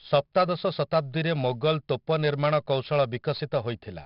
ସପ୍ତାଦଶ ଶତାବ୍ଦୀରେ ମୋଗଲ୍‌ ତୋପ ନିର୍ମାଣ କୌଶଳ ବିକଶିତ ହୋଇଥିଲା ।